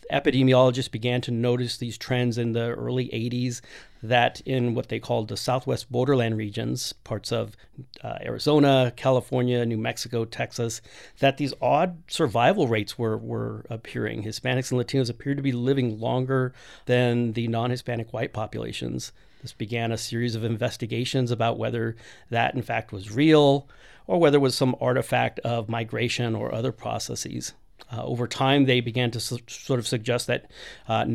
epidemiologists began to notice these trends in the early 80s that in what they called the southwest borderland regions, parts of uh, Arizona, California, New Mexico, Texas, that these odd survival rates were, were appearing. Hispanics and Latinos appeared to be living longer than the non Hispanic white populations. This began a series of investigations about whether that, in fact, was real or whether it was some artifact of migration or other processes. Uh, over time, they began to su- sort of suggest that uh,